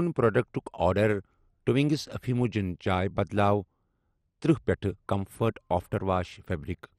پروڈکٹُک order Twinings infusion چاے بدلاو تٔرہ پیٹہِ کمفٲرٹ آفٹر واش فیبرِک